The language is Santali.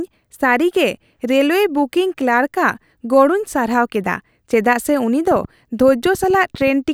ᱥᱟᱹᱨᱤᱜᱮ ᱨᱮᱞᱣᱮ ᱵᱩᱠᱤᱝ ᱠᱞᱟᱨᱠᱼᱟᱜ ᱜᱚᱲᱚᱧ ᱥᱟᱨᱦᱟᱣ ᱠᱮᱫᱟ ᱪᱮᱫᱟᱜ ᱥᱮ ᱩᱱᱤ ᱫᱚ ᱫᱷᱳᱨᱡᱳ ᱥᱟᱞᱟᱜ ᱴᱨᱮᱱ